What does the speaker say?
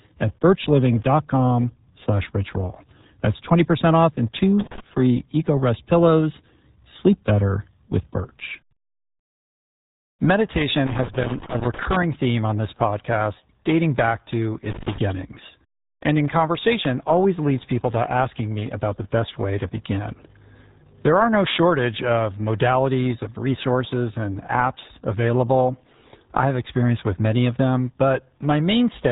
at birchliving.com slash richroll. That's 20% off and two free EcoRest pillows. Sleep better with Birch. Meditation has been a recurring theme on this podcast dating back to its beginnings and in conversation always leads people to asking me about the best way to begin. There are no shortage of modalities, of resources, and apps available. I have experience with many of them, but my mainstay,